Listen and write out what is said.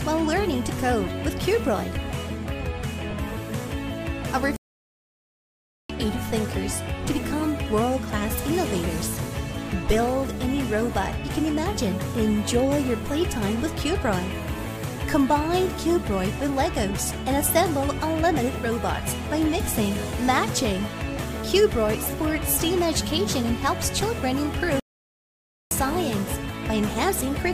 while learning to code with Cubroid. Our creative thinkers to become world-class innovators. Build any robot you can imagine enjoy your playtime with Cubroid. Combine Cubroid with Legos and assemble unlimited robots by mixing, matching. Cubroid supports STEAM education and helps children improve science by enhancing